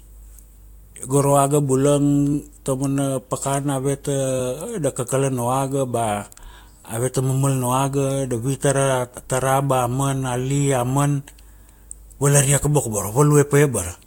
Go ra oaga bulang ta mana pakana ave ta, da kakala na oaga ba ave ta mamal na oaga, da vi tar ra ba aman, ali, aman, valaria ka boko u boro, value pa ia abara